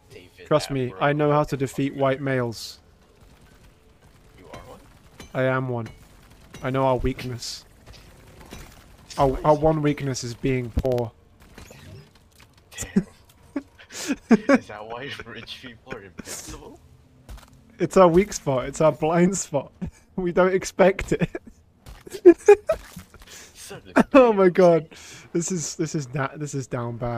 Trust me, I know how to defeat white males. You are one? I am one. I know our weakness. Our, our one weakness is being poor. is that why rich people are invincible? It's our weak spot. It's our blind spot. We don't expect it. oh my god, this is this is that this is down bad.